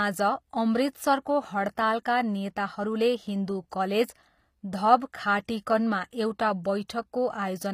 साँझ अमृतसरको हड्तालका नेताहरूले हिन्दु कलेज, धब खाटिकनमा एउटा बैठकको आयोजना